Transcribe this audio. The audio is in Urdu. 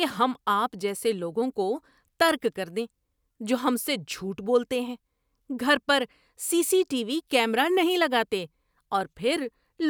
کہ ہم آپ جیسے لوگوں کو ترک کر دیں جو ہم سے جھوٹ بولتے ہیں، گھر پر C C T V camera نہیں لگاتے اور پھر